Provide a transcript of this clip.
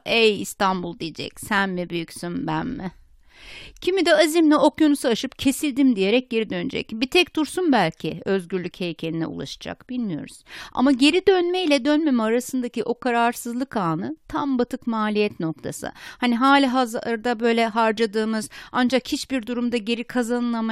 ey İstanbul diyecek verecek? Sen mi büyüksün ben mi? Kimi de azimle okyanusu aşıp kesildim diyerek geri dönecek. Bir tek dursun belki özgürlük heykeline ulaşacak bilmiyoruz. Ama geri dönme ile dönmeme arasındaki o kararsızlık anı tam batık maliyet noktası. Hani hali hazırda böyle harcadığımız ancak hiçbir durumda geri kazanılamayan